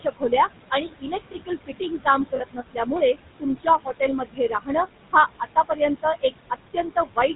खोल्या आणि electrical fitting काम करत नसल्यामुळे तुमच्या हॉटेलमध्ये राहणं हा आतापर्यंत एक अत्यंत वाईट